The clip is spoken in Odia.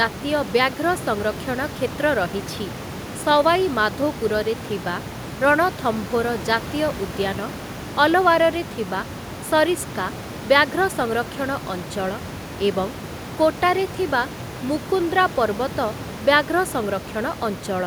ଜାତୀୟ ବ୍ୟାଘ୍ର ସଂରକ୍ଷଣ କ୍ଷେତ୍ର ରହିଛି ସୱାଇ ମାଧୋପୁରରେ ଥିବା ରଣଥମ୍ଭୋର ଜାତୀୟ ଉଦ୍ୟାନ, ଅଲୱାରରେ ଥିବା ସରିସ୍କା ବ୍ୟାଘ୍ର ସଂରକ୍ଷଣ ଅଞ୍ଚଳ ଏବଂ କୋଟାରେ ଥିବା ମୁକୁନ୍ଦ୍ରା ପର୍ବତ ବ୍ୟାଘ୍ର ସଂରକ୍ଷଣ ଅଞ୍ଚଳ